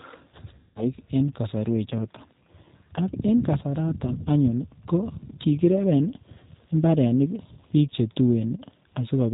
chaik en kosorwek choton ak en kasaraton anyun ii ko kikireben ii imbarenik biik che tuen asikopit